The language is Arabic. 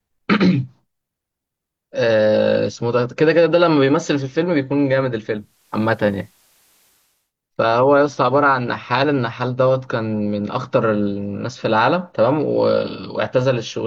آه، اسمه ده كده كده ده لما بيمثل في الفيلم بيكون جامد الفيلم عامه يعني فهو يا اسطى عبارة عن نحال النحال دوت كان من أخطر الناس في العالم تمام و... واعتزل الشغلانة